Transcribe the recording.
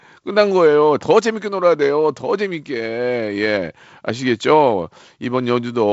끝난 거예요. 더 재밌게 놀아야 돼요. 더 재밌게 예 아시겠죠? 이번 연휴도